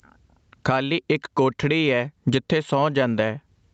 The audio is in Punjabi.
ਖਾਲੀ ਇੱਕ ਕੋਠੜੀ ਐ ਜਿੱਥੇ ਸੌਂ ਜਾਂਦੈ.